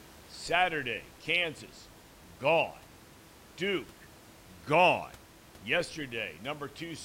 Saturday, Kansas, gone. Duke, gone. Yesterday, number two